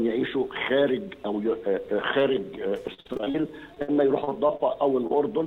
يعيشوا خارج او خارج اسرائيل اما يروحوا الضفه او الاردن